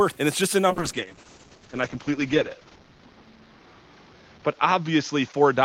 worth. And it's just a numbers game. And I completely get it. But obviously, $4